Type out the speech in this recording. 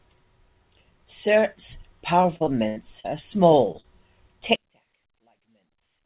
Certs Powerful Mints are small, Tic-Tac-like mints.